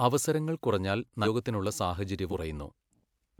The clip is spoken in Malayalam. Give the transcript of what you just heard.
അവസരങ്ങൾ കുറഞ്ഞാൽ ഉദ്യോഗത്തിനുള്ള സാഹചര്യവും കുറയുന്നു.